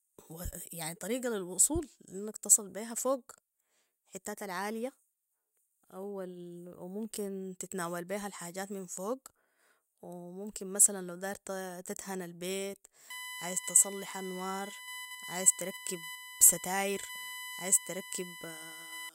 يعني طريقة للوصول لانك تصل بيها فوق حتات العالية او ال ممكن تتناول بيها الحاجات من فوق وممكن مثلا لو داير تدهن البيت عايز تصلح أنوار عايز تركب ستاير عايز تركب